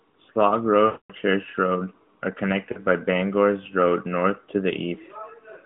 Slough Road Church Road are connected by Bangors Road North to the east.